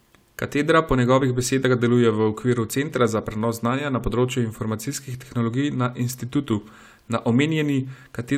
Katedra po njegovih besedah deluje v okviru Centra za prenos znanja na področju informacijskih tehnologij na institutu, na omenjeni